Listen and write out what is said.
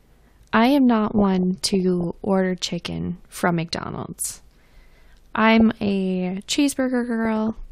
I am not one to order chicken from McDonald's. I'm a cheeseburger girl,